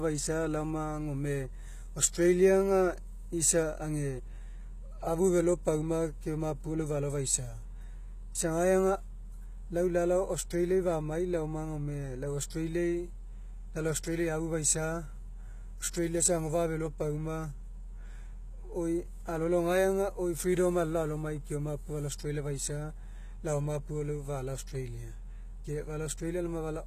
faisa laoma aga gome australia aga isa aga afu felo pauma keoma puo lau falao faisa laoma. Isa gae aga lau lalao australia'i famai laoma gome lau australia lalao asutralia'i afu faisa. Australia isa agofa'a felo pauma. Oi alolao gae aga oi freedom'ai alolao alomai keoma puo falao australia faisa laoma puo lau falao australia. Ke falao australia laoma falao